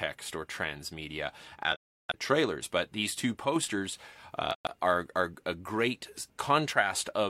or transmedia, as are the trailers. But these two posters uh, are, are a great contrast of